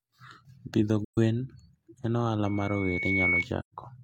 Pidho gwen en ohala ma rowere nyalo chako.